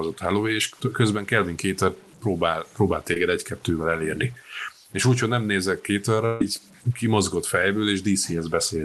Hello és közben Kelvin Kéter próbál, próbál téged egy-kettővel elérni. És úgy, hogy nem nézek Kéterre, így kimozgott fejből, és DC-hez beszélsz.